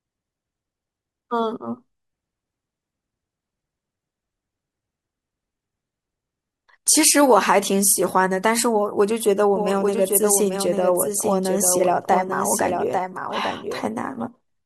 嗯嗯其实我还挺喜欢的，但是我我就觉得我没有那个自信，觉得我我能写了代码，我感觉，哎呀，太难了，